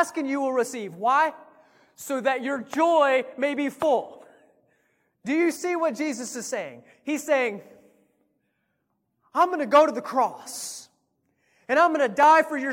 and you will receive. Why? so that your joy may be full. Do you see what Jesus is saying? He's saying, I'm going to go to the cross and I'm going to die for your